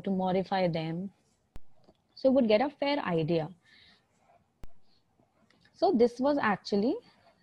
to modify them so you would get a fair idea so this was actually